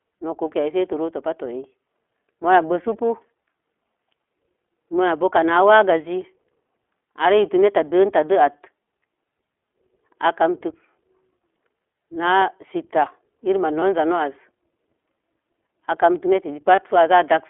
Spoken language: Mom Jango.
mōō na buka na wa'akaz ka zi ire yentin neta diita dei atə akam ke na sita ire ma nonza zi hansi akamtə nəta re bətə si a'a za'a dasi